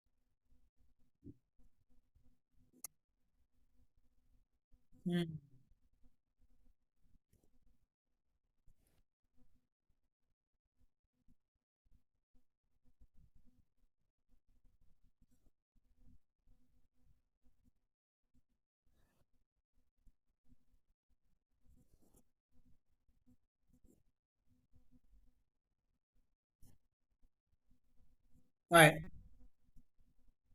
Mm. Ouais,